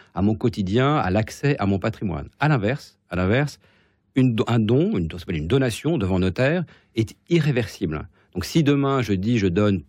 à mon quotidien, à l'accès à mon patrimoine. À l'inverse, à l'inverse, un don, une donation devant notaire est irréversible. Donc si demain je dis je donne